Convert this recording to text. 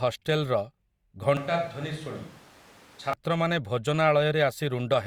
ହଷ୍ଟେଲ୍‌ର, ଘଣ୍ଟାଧ୍ୱନୀ ଶୁଣି, ଛାତ୍ରମାନେ ଭୋଜନାଳୟରେ ଆସି ରୁଣ୍ଡ